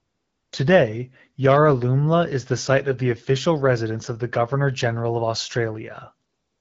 Today, Yarralumla is the site of the official residence of the Governor-General of Australia.